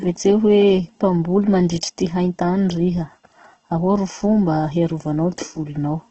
Vetsevetseo hoe mpamboly mandritry ty haintany riha. Ahoa ro fomba hiarovanao ty volinao?